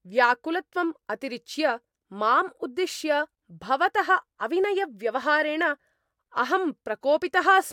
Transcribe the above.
व्याकुलत्वम् अतिरिच्य, माम् उद्दिश्य भवतः अविनयव्यवहारेण अहं प्रकोपितः अस्मि।